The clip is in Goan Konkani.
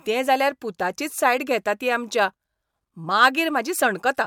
कितेंय जाल्यार पुताचीच सायड घेता ती आमच्या. मागीर म्हजी सणकता!